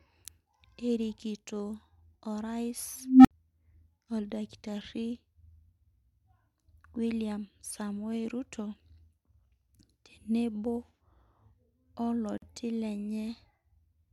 nerikito Orais oldakitari William Ruto tenebo oloti lenye